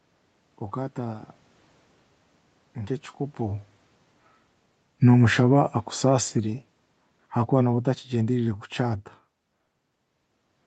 okaata nk'ekikopo, noomushaba akusaasire ahaakuba nooba otakigyendereire kukyata.